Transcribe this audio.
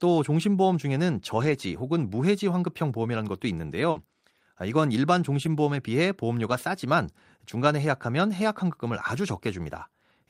또 종신보험 중에는 저해지 혹은 무해지 환급형 보험이라는 것도 있는데요. 아, 이건 일반 종신보험에 비해 보험료가 싸지만 중간에 해약하면 해약 환급금을 아주 적게 줍니다.